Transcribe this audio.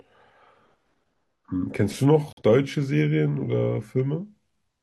Hm, Kennst du noch deutsche Serien oder Filme?